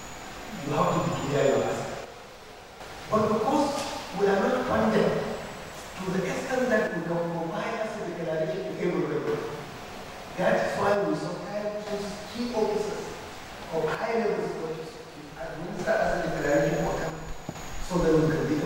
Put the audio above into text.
you have to be clear your asset. But because we are not funded to the extent that we don't provide us a declaration to everybody, that is why we suffer so they will be